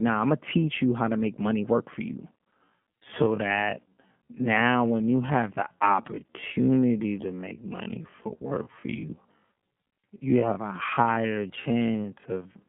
nah, I'm gonna teach you how to make money work for you so that now when you have the opportunity to make money for work for you, you have a higher chance of